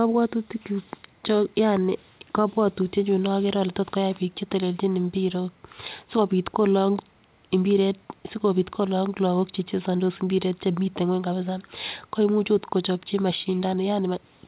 kobwotutik kyuk yaani kobwotutyenyun nokere ole tot koyai bik chetelchin mbirok sikopit kolong imbiret sikopit kolong lokok chechesondos mbiret chemiten ngwony kabisa koimuchn ot kochopchi mashindano yaaani